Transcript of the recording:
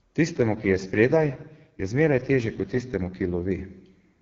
Tistemu, ki je spredaj, je zmeraj težje kot tistemu, ki lovi.